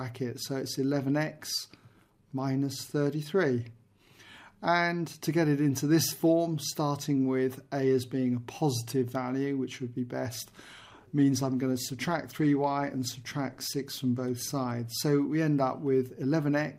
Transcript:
bracket. So it's 11x minus 33. And to get it into this form, starting with a as being a positive value, which would be best, means I'm going to subtract 3y and subtract 6 from both sides. So we end up with 11x